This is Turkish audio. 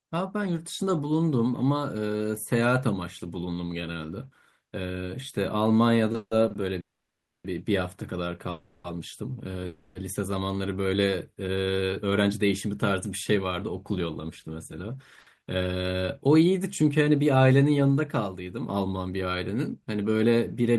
Ha, ben yurt dışında bulundum ama e, seyahat amaçlı bulundum genelde. E, işte Almanya'da böyle bir, bir hafta kadar kalmıştım. E, lise zamanları böyle e, öğrenci değişimi tarzı bir şey vardı. Okul yollamıştı mesela. E, o iyiydi çünkü hani bir ailenin yanında kaldıydım. Alman bir ailenin. Hani böyle birebir